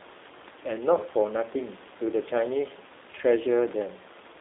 and not for nothing do the Chinese treasure them